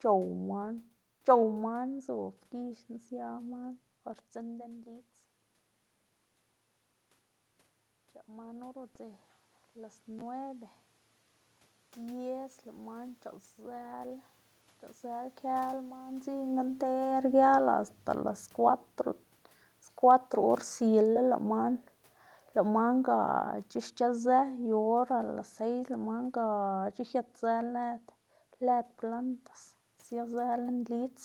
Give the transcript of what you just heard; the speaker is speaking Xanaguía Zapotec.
c̲h̲ow man, c̲h̲ow man zob gix knu sia man, par sdzinn lën lidz xc̲h̲aꞌ man or udze las nueve, dies lëꞌ man xc̲h̲aꞌzëla, xc̲h̲aꞌzëla këla man dziꞌnga nter giaꞌl asta a las cuatro, las cuatro or sil- la lëꞌ man lëꞌ man gac̲h̲a xc̲h̲aꞌzë yu or a las seis lëꞌ man gac̲h̲a xiëtzë lëd lëd plantas siazë lën lidz,